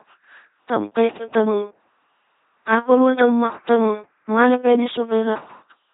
tang kai tang akurol tang malopen is sok kira